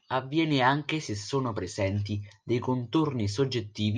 avviene anche se sono presenti dei contorni soggettivi